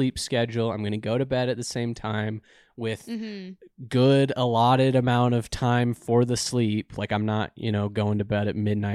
schedule I'm gonna go to bed at the same time with mm-hmm. good allotted amount of time for the sleep like I'm not you know going to bed at midnight